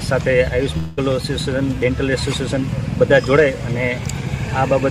સાથે Ayush medical association dental association બધા જોડાય અને આ